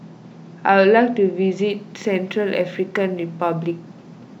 I will like to visit Central African Republic